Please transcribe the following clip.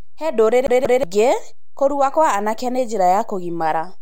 He ndũrĩrĩ nyingĩ, kũrua kwa anake nĩ njĩra ya kũngimara.